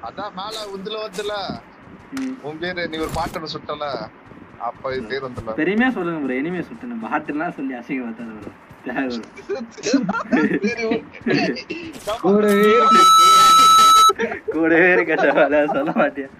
அதான் மேல உந்துல வந்துல உன் பேரு நீ ஒரு பாட்டு சுட்டல அப்ப இது பேர் வந்துல பெருமையா சொல்லுங்க ப்ரோ இனிமே சுட்டணும் பாட்டுலாம் சொல்லி அசிங்க பார்த்தாது ப்ரோ கூட இருக்க சொல்ல மாட்டியா